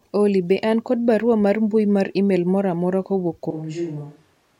Olly be an kod barua mar mbui mar email moro amora kowuok kuom Juma